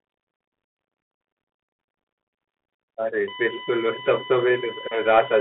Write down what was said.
अरे बिल्कुल तब तो फिर रास आ